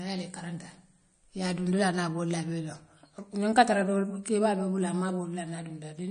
ya aiyee karanta yaa duŋ dulaa dulaa abe woo dulaal bee loŋ ňoŋ katara dool keebaa dool muŋlaa maaboo dulaa dulaa duŋ na bii